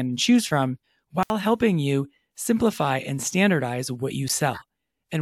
and choose from while helping you simplify and standardize what you sell. And